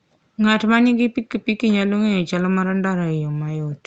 Ng'at ma nigi pikipiki nyalo ng'eyo chal mar ndara e yo mayot.